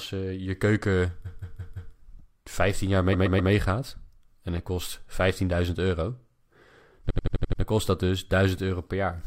je keuken 15 jaar meegaat en het kost 15.000 euro, dan kost dat dus 1000 euro per jaar.